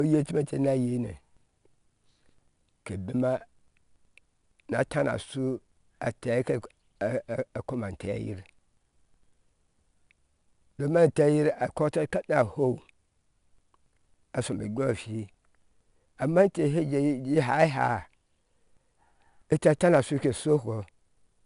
oye comente na yeine ke bema na a tana shu antee a a a kma ante yir doma anteyir a kɔta kɔta a hou ashome igweoshi amma inte she jeyir aji haihaa ɛte atana ashue eke eshokɔ